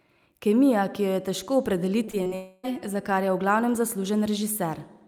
Kemija, ki jo je težko opredeliti, je za kar je v glavnem zaslužen režiser.